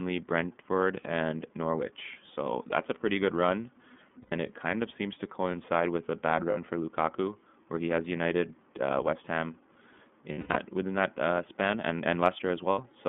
Brentford, and Norwich. So that's a pretty good run. And it kind of seems to coincide with a bad run for Lukaku, where he has United, uh, West Ham, in that within that uh, span, and and Leicester as well.